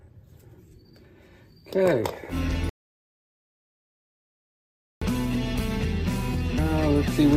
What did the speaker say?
Okay. Now let's see